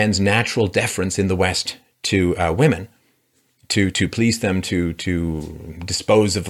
men's natural deference in the West to uh, women, to to please them, to to dispose of,